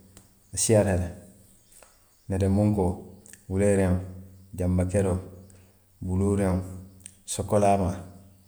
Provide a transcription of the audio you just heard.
a siyaata le, netemunkoo, wuleeriŋo, janbakeroo, buluuriŋo, sokolaamaa